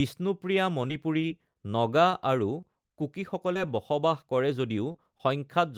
বিষ্ণুপ্ৰিয়া মণিপুৰী, নগা আৰু কুকিসকলে বসবাস কৰে যদিও সংখ্যাত